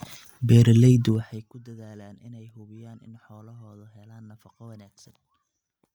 Beeraleydu waxay ku dadaalaan inay hubiyaan in xoolahoodu helaan nafaqo wanaagsan.